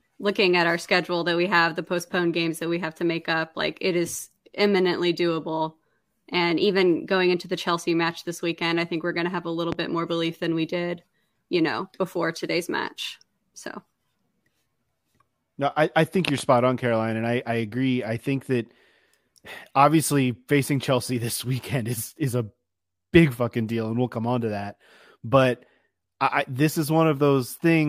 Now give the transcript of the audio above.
looking at our schedule that we have, the postponed games that we have to make up, like it is eminently doable. And even going into the Chelsea match this weekend, I think we're going to have a little bit more belief than we did, you know, before today's match. So no, I, I think you're spot on, Caroline, and I, I agree. I think that obviously facing Chelsea this weekend is is a big fucking deal, and we'll come on to that. But I, I this is one of those things